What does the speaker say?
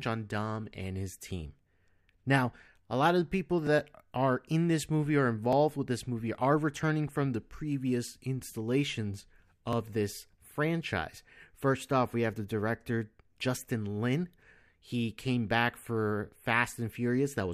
on Dom and his team. Now, a lot of the people that are in this movie or involved with this movie are returning from the previous installations of this franchise. First off, we have the director Justin Lin. He came back for Fast and Furious, that was